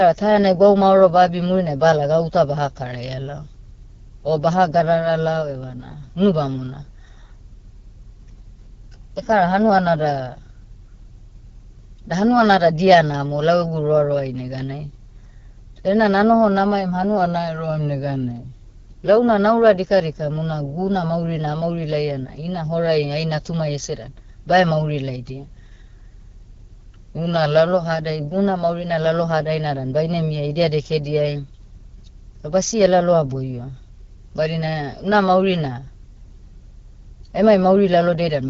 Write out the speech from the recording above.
ta enai gwau maoro ba abi mmurina bala gauta baha karaia lao. O baha gadara lao evana, unu bamona. Ekara hanua nada, da hanua nada dia namo lau egu roaroai neganai. Ena nanoho namaim hanua naeroam neganai, launa naura dikadikam una guna maurina amauri laia na ina horai ai natumai ese dan, bae mauri laidia. Una lalohadai guna maurina lalohadaina dan baine mia idia dekediai, o basie laloa boio. Badina, una mauri na, emai mauri lalodiai dan